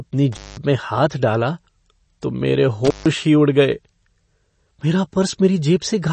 अपनी जेब में हाथ डाला, तो मेरे होश ही उड़ गए। मेरा पर्स मेरी जेब से